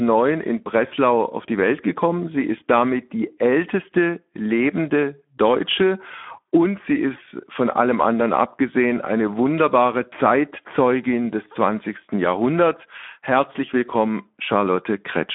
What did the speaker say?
in Breslau auf die Welt gekommen. Sie ist damit die älteste lebende Deutsche und sie ist von allem anderen abgesehen eine wunderbare Zeitzeugin des 20. Jahrhunderts. Herzlich willkommen, Charlotte Kretschmann.